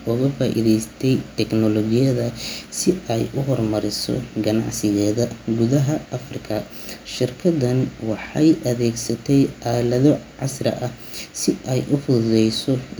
uga faa’iidaysatay teknolojiyadda si ay u hormariso ganacsigeeda gudaha Afrika. Shirkaddan waxay adeegsatay aalado casri ah si ay u fududeyso